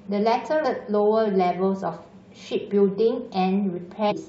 the latter reported lower levels of shipbuilding and repair